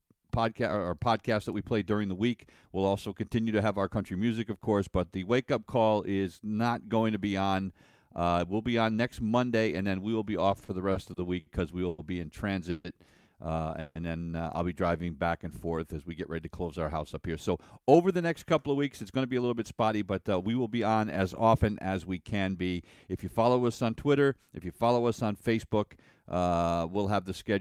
podcast our podcast that we play during the week. We'll also continue to have our country music, of course, but the wake up call is not going to be on. Uh, we'll be on next Monday, and then we will be off for the rest of the week because we will be in transit uh, and then uh, I'll be driving back and forth as we get ready to close our house up here. So, over the next couple of weeks, it's going to be a little bit spotty, but uh, we will be on as often as we can be. If you follow us on Twitter, if you follow us on Facebook, uh, we'll have the schedule